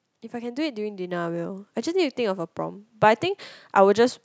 if I can do it during dinner I will I just need to think of a prompt but I think I will just